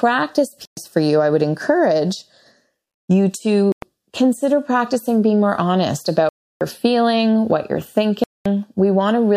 practice piece for you, I would encourage you to consider practicing being more honest about you're feeling, what you're thinking. We want to really